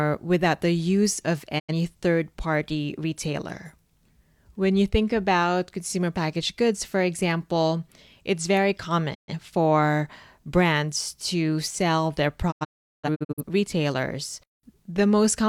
without the use of any third party retailer. When you think about consumer packaged goods, for example, it's very common for brands to sell their products through retailers. The most